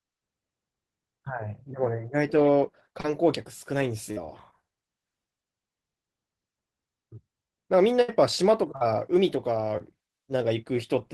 はい。でもね、意外と観光客少ないんですよ。なんかみんなやっぱ島とか海とかなんか行く人って